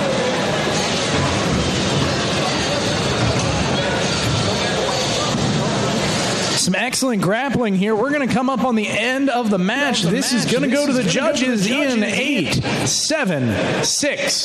Some excellent grappling here. We're going to come up on the end of the match. This is going to go to the judges in eight, seven, six,